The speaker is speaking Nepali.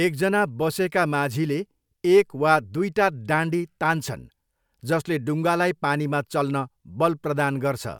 एकजना बसेका माझीले एक वा दुइटा डाँडी तान्छन्, जसले डुङ्गालाई पानीमा चल्न बल प्रदान गर्छ।